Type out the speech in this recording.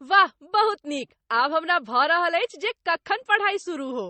वाह, बहुत नीक! आब हमरा भऽ रहल अछि जे कखन पढ़ाइ सुरुह हो।